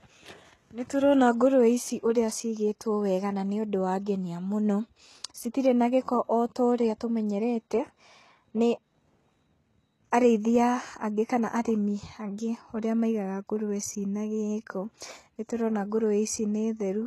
Nĩtũrona ngũrũwe ici ũrĩa cigĩtwo wega na nĩũndũ wangenia mũno, citirĩ na gĩko ota ũrĩa tũmenyerete nĩ arĩithia angĩ kana arĩmi angĩ ũrĩa maigaga ngũrũwe cina gĩĩko. Nĩtũrona ngũrũwe ici nĩ theru